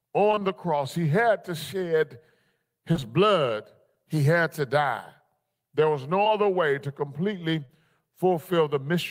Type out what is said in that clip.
on the cross. He had to shed his blood. He had to die. There was no other way to completely fulfill the mission.